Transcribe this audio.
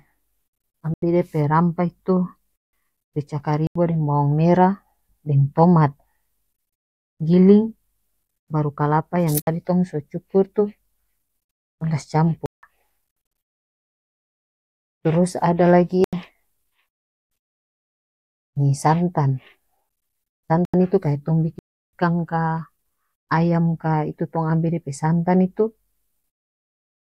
ambe dia pe rampah itu rica karibo deng bawang merah deng tomat giling baru kalapa yang tadi tong so cukur tu tong kas campur trus ada lagi ini santan santan itu kaya tong biking ikang ka ayam ka itu tong ambe dia pe santan itu